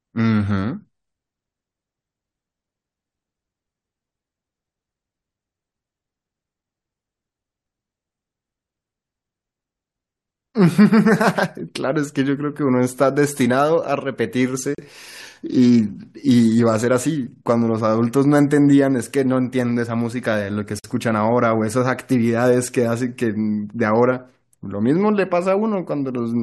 ujú. Claro, es que yo creo que uno está destinado a repetirse y, y va a ser así. Cuando los adultos no entendían, es que no entiende esa música de lo que escuchan ahora o esas actividades que hacen que mm, de ahora. Lo mismo le pasa a uno cuando los,